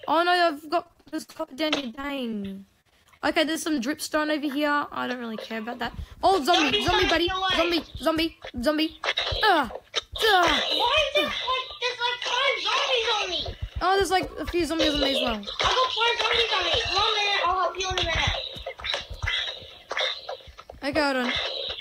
Oh no, I've got there's copper down here. Dang. Okay, there's some dripstone over here. I don't really care about that. Oh, zombie, zombie, buddy, zombie, zombie, zombie. Ugh. Ah, Ugh. Ah. Why is there like, there's like five zombies on me? Oh, there's like a few zombies on me as well. I got five zombies on me. One minute, I'll help you in a minute. Okay, hold on.